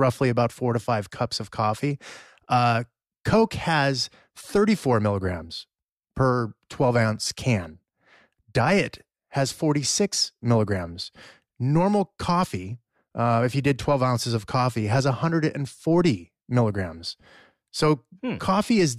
roughly about four to five cups of coffee. Uh, Coke has 34 milligrams per 12 ounce can. Diet has 46 milligrams. Normal coffee, uh, if you did 12 ounces of coffee, has 140 milligrams. So, hmm. coffee is